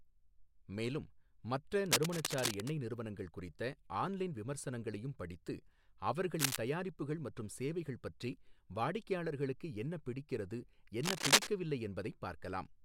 மேலும், மற்ற நறுமணச்சாறு எண்ணெய் நிறுவனங்கள் குறித்த ஆன்லைன் விமர்சனங்களையும் படித்து, அவர்களின் தயாரிப்புகள் மற்றும் சேவைகள் பற்றி வாடிக்கையாளர்களுக்கு என்ன பிடிக்கிறது, என்ன பிடிக்கவில்லை என்பதைப் பார்க்கலாம்.